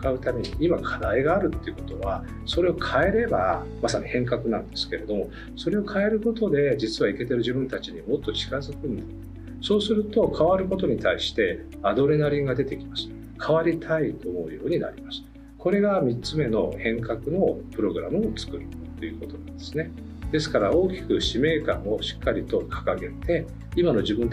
かうために今課題があるっていうことはそれを変えればまさに変革なんですけれどもそれを変えることで実はいけてる自分たちにもっと近づくんだそうすると変わることに対してアドレナリンが出てきます変わりたいと思うようになりますこれが3つ目の変革のプログラムを作るということなんですね。ですから大きく使命感をしっかりと掲げて今の自分